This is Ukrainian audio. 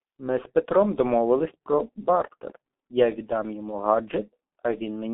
Ми з Петром домовились про бартер: я віддам йому гаджет, а він мені